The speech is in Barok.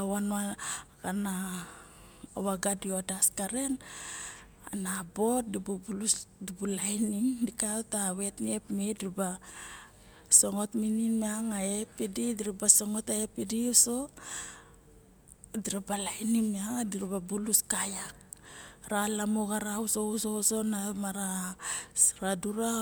van van xana vaga di ot das karen ana bo dibu minin miang a ep kidi, diraba lainim yak diraba bulus ka ya ra lamo xa ra uso uso namara ra dura